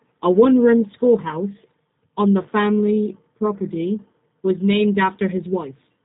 A one-room schoolhouse on the family property was named for his wife.